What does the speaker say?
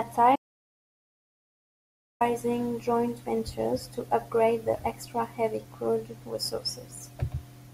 that time authorizing joint ventures to upgrade the extra-heavy crude resources.